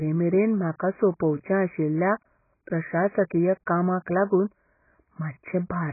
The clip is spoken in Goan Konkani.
अखेरेमेरेन म्हाका सोंपोवचें आशिल्ल्या प्रशासकीय कामाक लागून मातशें